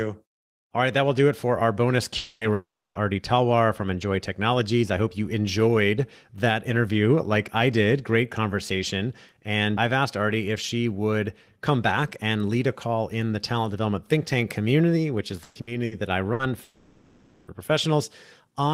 you. All right, that will do it for our bonus Q&A Arti Talwar from Enjoy Technologies. I hope you enjoyed that interview like I did. Great conversation. And I've asked Arti if she would come back and lead a call in the talent development think tank community, which is the community that I run for professionals on